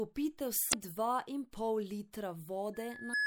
Popijte vsaj dva in pol litra vode na